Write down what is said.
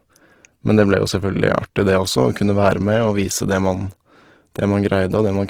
Men det ble jo selvfølgelig artig, det også, å kunne være med og vise det man det man greide, og det man